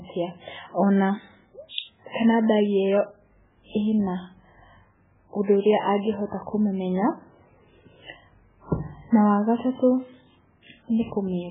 atĩa, ona kana bag ĩyo ĩna ũndũ ũrĩa angĩhota kũmĩmenya. Na wa gatatũ, nĩ kũmĩetha